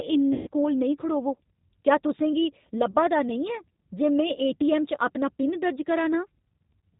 इन्ने कोल नेईं खड़ोवो ! क्या तुसें गी लब्भा दा नेईं ऐ जे में ए.टी.ऐम्म. च अपना पिन दर्ज करा ना आं?